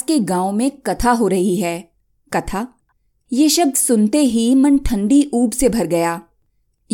के गांव में कथा हो रही है कथा ये शब्द सुनते ही मन ठंडी ऊब से भर गया